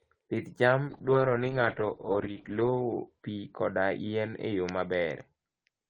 Pidh cham dwaro ni ng'ato orit lowo, pi, koda yien e yo maber.